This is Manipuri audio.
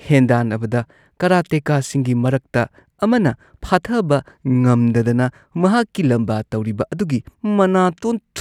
ꯍꯦꯟꯗꯥꯟꯅꯕꯗ ꯀꯥꯔꯥꯇꯦꯀꯥꯁꯤꯡꯒꯤ ꯃꯔꯛꯇ ꯑꯃꯅ ꯐꯥꯊꯕ ꯉꯝꯗꯗꯅ ꯃꯍꯥꯛꯀꯤ ꯂꯝꯕꯥ ꯇꯧꯔꯤꯕ ꯑꯗꯨꯒꯤ ꯃꯅꯥꯇꯣꯟ